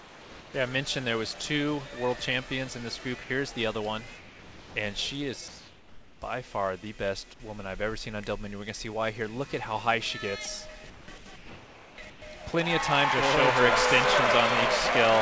Yeah, I mentioned there was two world champions in this group. Here's the other one. And she is by far the best woman I've ever seen on double mini. We're going to see why here. Look at how high she gets. Plenty of time to show her extensions on each skill.